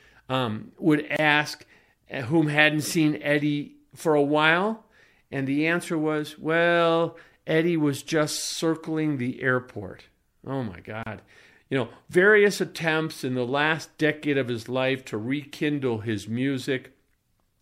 um, would ask, uh, whom hadn't seen Eddie for a while, and the answer was, well, Eddie was just circling the airport. Oh my God. You know, various attempts in the last decade of his life to rekindle his music